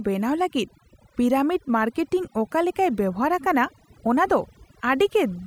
ᱵᱮᱱᱟᱣ ᱞᱟᱹᱜᱤᱫ pyramid marketing ᱚᱠᱟ ᱞᱮᱠᱟᱭ ᱵᱮᱣᱦᱟᱨ ᱟᱠᱟᱫᱟ ᱚᱱᱟ ᱫᱚ ᱟᱹᱰᱤ ᱜᱮ